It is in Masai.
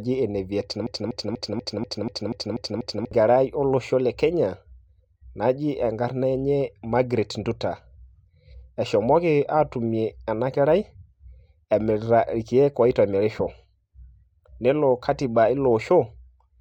naji ene Vietnam, enkerai olosho le Kenya, naji enkarna enye Margaret Nduta. Eshomoki atumie enakerai emirita irkeek oitemerisho, nelo katiba ilo osho,